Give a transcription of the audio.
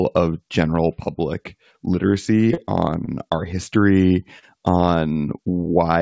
of general public literacy on our history, on why